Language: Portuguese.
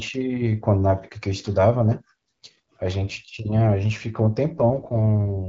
gente, quando na época que eu estudava, né? A gente tinha, a gente ficou um tempão com